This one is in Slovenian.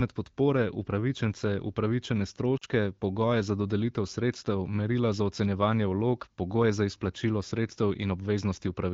podpore, upravičence, upravičene stroške, pogoje za dodelitev sredstev, merila za ocenjevanje vlog, pogoje za izplačilo sredstev in obveznosti